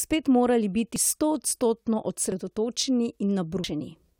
spet morali biti stoodstotno osredotočeni in nabrušeni.